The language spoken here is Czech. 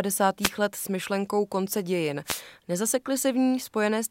90. let s myšlenkou konce dějin. Nezasekly se v ní Spojené